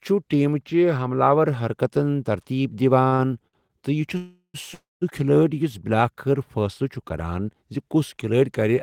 چھُ ٹیم چہِ ہملٕآور حرکتن ترتیٖب دِوان تہٕ یہِ چھُ سہُ کھلٲڑِ یُس بالآخر فٲصلہٕ چھُ کران زِ کُس کھِلٲڑِ کرِ